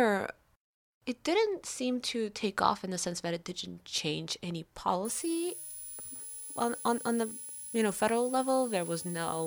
it didn't seem to take off in the sense that it didn't change any policy on, on, on the you know federal level. There was no